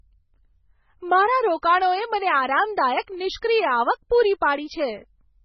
મારા રોકાણોએ મને આરામદાયક નિષ્ક્રિય આવક પૂરી પાડી છે.